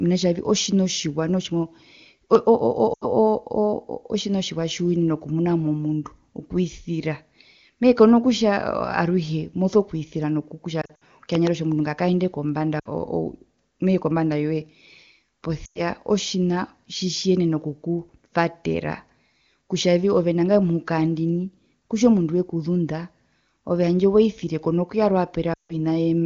mena kutjavii otjina otjiwa noho tjimo oo oo oo otjina otjiwa tjiuyenena okumuna momundu okwisira mehee kona kutja aruhe moso kwisira kutja okuyandjera kutja omundu ngakaende kombanda mehee kombanda yoe posia otjina tjitjiyenena okuku okuvatera kutjavi ove nangae muhuka aandini kutja omundu wekuzunda ove handje waisire kona kuyaruraperapo vina